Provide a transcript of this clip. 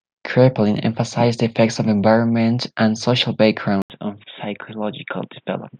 Kraepelin emphasized the effects of environment and social background on psychological development.